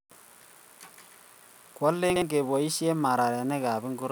Kwalin kipaishe mararenik ab